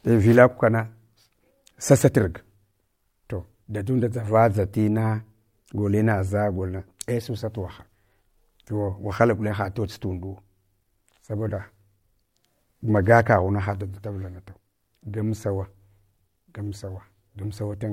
vilaku kana sasa turga, to dadunda dʒavadʒina gol inaʒa gulna ei susa tu wahalg. To wahala gulen haɗ tudʒtundu saboda maga kaghuna hadada davlanatau. Gamsawa gamsawa, gamsawa